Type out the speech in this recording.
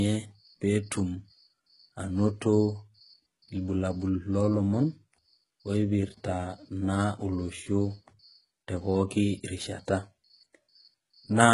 petum anoto ilbulabul lolomon, oipirta naa olosho te pooki rishata. Na